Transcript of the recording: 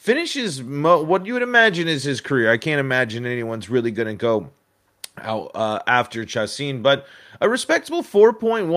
finishes mo- what you would imagine is his career. I can't imagine anyone's really going to go out uh, after Chacín, but a respectable 4.18